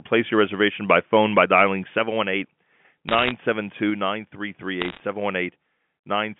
place your reservation by phone by dialing 718 972 9338. 718